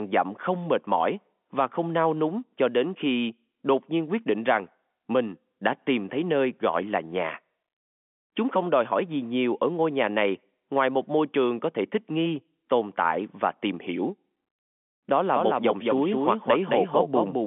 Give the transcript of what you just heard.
dặm không mệt mỏi và không nao núng cho đến khi đột nhiên quyết định rằng mình đã tìm thấy nơi gọi là nhà chúng không đòi hỏi gì nhiều ở ngôi nhà này ngoài một môi trường có thể thích nghi tồn tại và tìm hiểu đó là một dòng suối hoặc đáy hồ có bùn